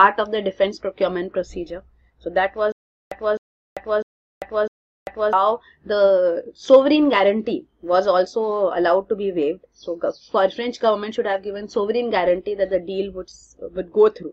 part of the defense procurement procedure so that was how the sovereign guarantee was also allowed to be waived so for french government should have given sovereign guarantee that the deal would would go through